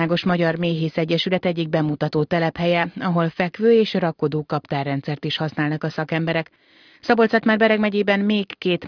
Magyar Méhész Egyesület egyik bemutató telephelye, ahol fekvő és rakodó kaptárrendszert is használnak a szakemberek. szabolcs szatmár bereg megyében még két